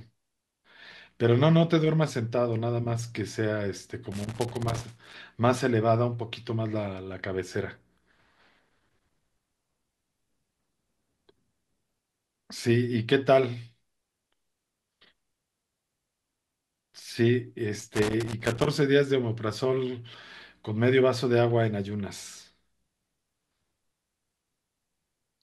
Pero no, no te duermas sentado, nada más que sea este como un poco más, más elevada, un poquito más la, la cabecera. Sí, ¿y qué tal? Sí, este, y 14 días de omeprazol. Con medio vaso de agua en ayunas.